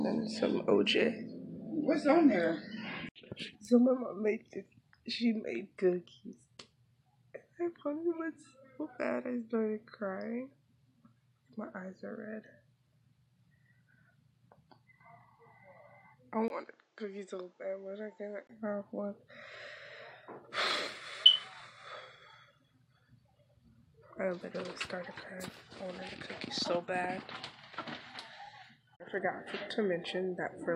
then some OJ. What's on there? So my mom made the, she made cookies. I probably went so bad I started crying. My eyes are red. I wanted cookies so bad, but I couldn't have one. I literally started crying. I wanted a cookie so bad. I forgot to mention that for